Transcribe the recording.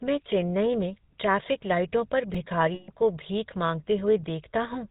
मैं चेन्नई में ट्रैफिक लाइटों पर भिखारियों को भीख मांगते हुए देखता हूँ